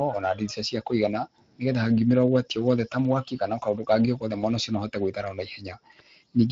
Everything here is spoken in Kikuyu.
ona ndirica cia kũigana, nĩgetha hangĩumĩra ũgwati o wothe ta mwaki kana o kaũndũ kangĩ o gothe, mwana ũcio no ahote gwĩthara o naihenya. Ningĩ